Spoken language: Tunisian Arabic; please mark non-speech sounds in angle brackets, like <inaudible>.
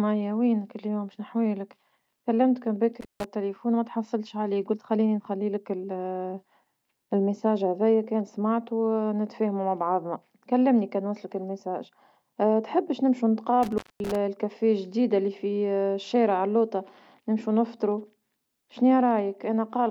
سمية وينك اليوم؟ شنو حوالك؟ كلمتك بكري التليفون ما تحصلتش عليه قلت خليني نخليلك <hesitation> الميساج هذايا كان سمعتو نتفاهمو مع بعضنا، كلمني كان وصلك الميساج، <hesitation> تحب باش نمشيو نتقابلو الكفي الجديدة اللي في <hesitation> الشارع اللوطة نمشو نفطرو؟ شنيا رايك؟ انا قالقة